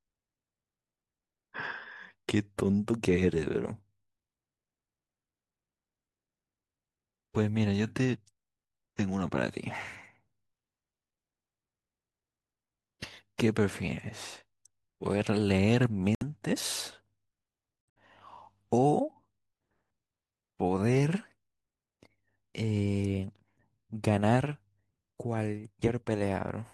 Qué tonto que eres, bro. Pues mira, yo te tengo una para ti. ¿Qué prefieres? ¿Poder leer mentes o poder eh, ganar cualquier pelea, bro?